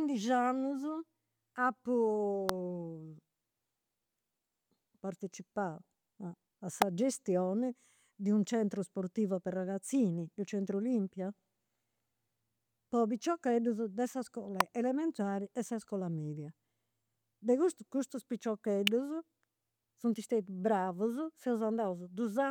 cuindixiannus apu partecipau a sa gestioni de u' centro sportivo per ragazzini, di un centro olimpia, po is piciocheddus de s'iscola elementari e s'iscola media. De custus, custus piciocheddus funt stetius bravus, seus andaus dus annus